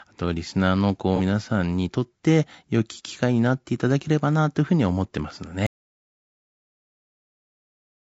とリスナーのこ皆さんにとって良き機会になっていただければなというふうに思ってますので、ね、